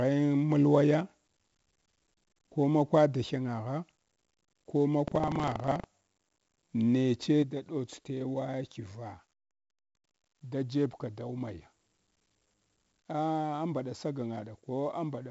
mulwaya, ko makwa dabyengagha, ko makwa magha neche da ɗuts tawadkiva da jebka da wuna ya ah ambada sagangaɗa ko ambaɗa